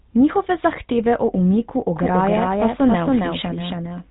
Njihove zahteve o umiku ograje pa so neuslišane.